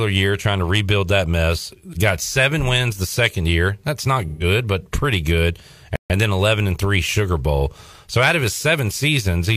year, trying to rebuild that mess. Got seven wins the second year. That's not good, but pretty good. And then eleven and three Sugar Bowl. So out of his seven seasons, he's